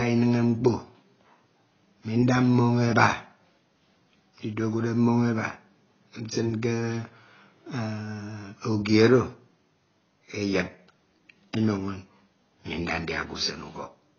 ineñe mkpo, ami nda mmoñ eba, edep mmoñ eba min ke ogi eyid oro inñ, ami nda ndia ke usen ubok.